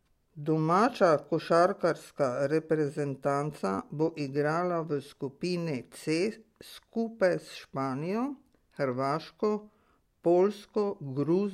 Domača košarkarska reprezentanca bo igrala v skupini C skupaj s Španijo, Hrvaško, Poljsko, Gruzijo